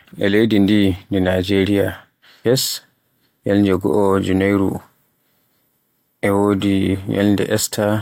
e leydi ndi di Najeriya kes, ñyalde goo junairu. E wodi ñyalde esta,